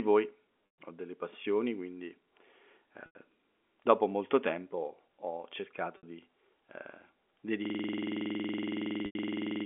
voi ho delle passioni, quindi eh, dopo molto tempo ho cercato di eh, dedicarmi